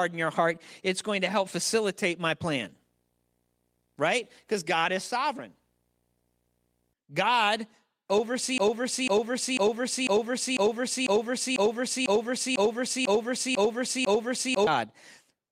harden your heart, it's going to help facilitate my plan. Right? Because God is sovereign. God oversees God